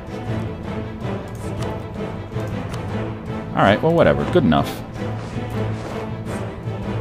Alright, well, whatever. Good enough.